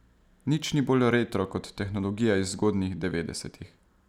Nič ni bolj retro kot tehnologija iz zgodnjih devetdesetih.